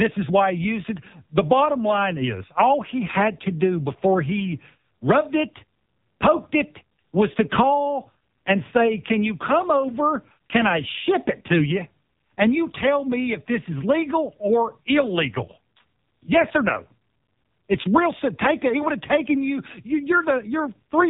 this is why he used it. The bottom line is all he had to do before he rubbed it, poked it, was to call and say, Can you come over? Can I ship it to you? And you tell me if this is legal or illegal. Yes or no? It's real. Take it. would have taken you, you. are the you're